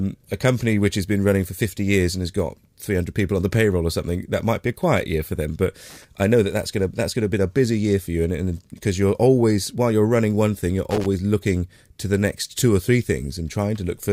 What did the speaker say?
a company which has been running for 50 years and has got 300 people on the payroll or something, that might be a quiet year for them. But I know that that's going to that's going to be a busy year for you, and because you're always while you're running one thing, you're always looking to the next two or three things and trying to look